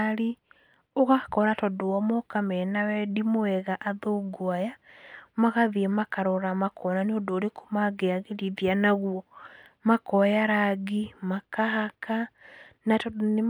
ũgakora tondũ o moka me na wendi mwega athũngũ aya, magathiĩ makarora makona nĩ ũndũ ũrĩkũ mangĩagĩrithia naguo, makoya rangi makahaka na tondũ